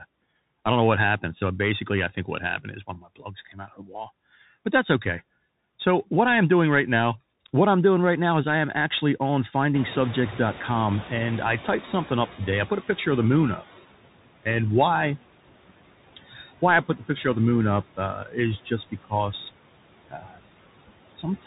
I don't know what happened. So basically, I think what happened is one of my plugs came out of the wall, but that's okay. So, what I am doing right now, what I'm doing right now is I am actually on findingsubjects.com and I typed something up today. I put a picture of the moon up. And why why I put the picture of the moon up uh, is just because uh,